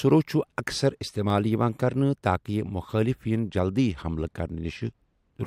سرو چھُ اَکثر استعمال یِوان کرنہٕ، تاکہِ یہِ مُخٲلف یِن جلدٕی حملہٕ کرنہٕ نِش